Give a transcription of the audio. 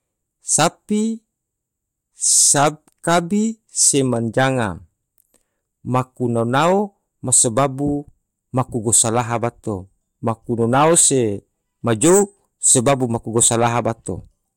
sapi sap kabi se manjanga maku naunao ma sebabu maku gosa laha bato maku donau se ma jou sebabu maku gosa laha bato.